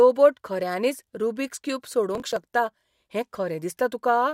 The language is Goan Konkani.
रोबोट खऱ्यांनीच रुबिक्स क्यूब सोडोवंक शकता हें खरें दिसता तुकां?